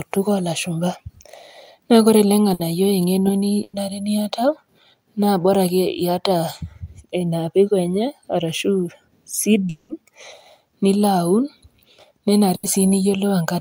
olashumba. Naa ore ele ng'anayioi eng'eno nanare niata naa bora ake iata ina peku enye arashu seedling pe ilo aun, nenare sii niyiolou enkata